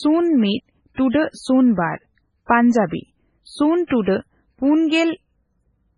ᱥᱩᱱ ᱢᱤᱛ ᱴᱩᱰᱟᱹᱜ ᱥᱩᱱ ᱵᱟᱨ ᱯᱟᱧᱡᱟᱵᱤ 0.40 ᱥᱩᱱ ᱴᱩᱰᱟᱹᱜ ᱯᱩᱱᱜᱮᱞ